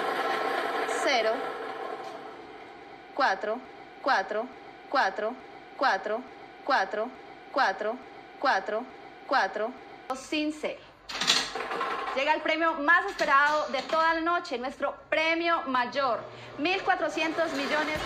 sincero. 1, 0, 4, sincero. Llega el premio más esperado de toda la noche, nuestro premio mayor, 1.400 millones.